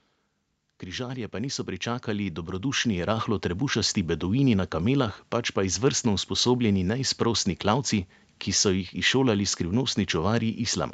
Križarje pa niso pričakali dobrodušni rahlo trebušasti beduini na kamelah, pač pa izvrstno usposobljeni neizprosni klavci, ki so ji izšolali skrivnostni čuvarji islama.